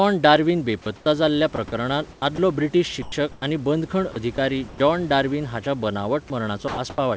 John Darwin बेपत्ता जाल्ल्या प्रकरणांत आदलो ब्रिटीश शिक्षक आनी बंदखण अधिकारी जॉन डार्वीन हाच्या बनावट मरणाचो आस्पाव